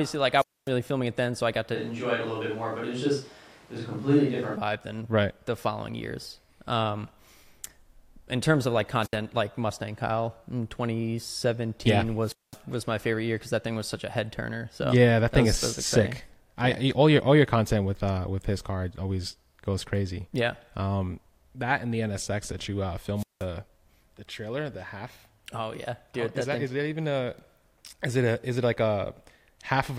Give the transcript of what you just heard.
obviously, like I really filming it then, so I got to enjoy it a little bit more. But it was just it was a completely different vibe than right. the following years. Um, in terms of like content, like Mustang Kyle in 2017 yeah. was was my favorite year because that thing was such a head turner. So yeah, that, that thing was, is that sick. I all your all your content with uh with his car always goes crazy. Yeah. Um, that and the NSX that you uh film the the trailer, the half. Oh yeah, dude. Oh, is that, that is that even a is it a is it like a half of